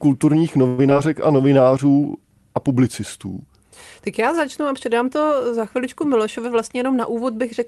kulturních novinářek a novinářů a publicistů? Tak já začnu a předám to za chviličku Milošovi. Vlastně jenom na úvod bych řekla